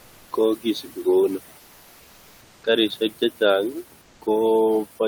kisiibi kouni, garisiek chechang koboishien